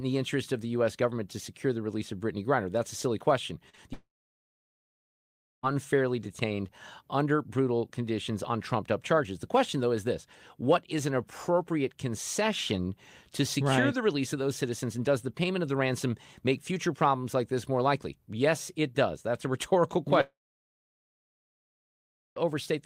the interest of the U.S. government to secure the release of Brittney Griner? That's a silly question. The unfairly detained under brutal conditions on trumped up charges. The question, though, is this what is an appropriate concession to secure right. the release of those citizens? And does the payment of the ransom make future problems like this more likely? Yes, it does. That's a rhetorical question, overstate the